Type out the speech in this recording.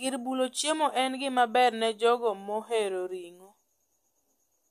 Gir bulo chiemo en gima ber ne jogo mohero ring'o